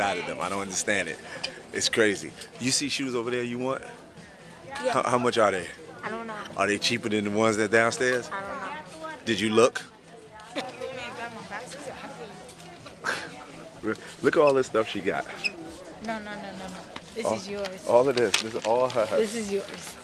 of them. I don't understand it. It's crazy. You see shoes over there you want? Yes. How, how, much are they? I don't know. Are they cheaper than the ones that downstairs? I don't know. Did you look? look at all this stuff she got. No, no, no, no, no. This all, is yours. All of this. This is all her. This is yours.